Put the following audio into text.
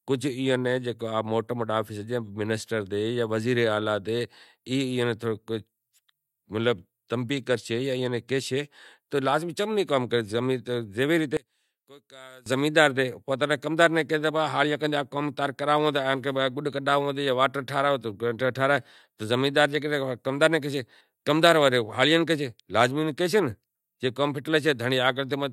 کجھ نااہلی سے، موٹا موٹا آفیسر سیں منسٹر سے جاں وزراعلی سے ایئاں نیں تھوڑو ملک تنبیہہ کرشے یا کہہیسے تو زمیندار جیکڈینہں کمدار ناں کہیشے کمدار وڑے ہاڑیاں ناں کہیشے لازمی کہیشے ناں۔ جے کام فٹی زاشے تو زمیندار